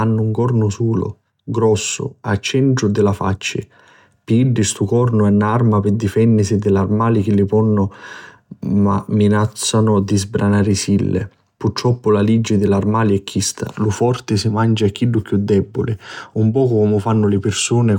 hannu un cornu sulu, grossu e a centru di la facci. Pi iddi stu cornu è na arma pi difennisi di dd'armali chi li minazzanu di sbranarisilli. Purtroppu la liggi di l'armali è chista, lu forti si mancia a chiddu chiù debuli. Un pocu comu fannu li pirsuni